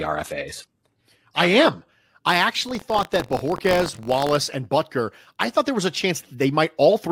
RFAs. I am. I actually thought that Bojorquez, Wallace, and Boettger, I thought there was a chance they might all three